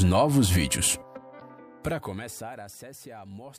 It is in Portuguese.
novos vídeos. Para começar, acesse a amostra